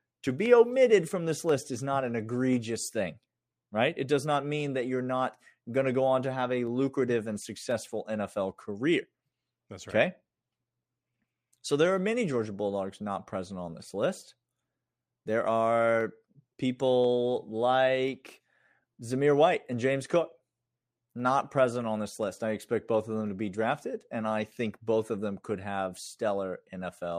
to be omitted from this list is not an egregious thing, right? It does not mean that you're not going to go on to have a lucrative and successful NFL career. That's right. Okay. So there are many Georgia Bulldogs not present on this list. There are people like Zamir White and James Cook not present on this list. I expect both of them to be drafted, and I think both of them could have stellar NFL